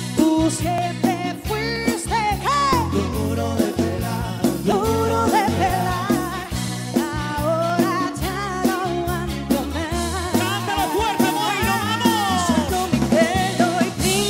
escape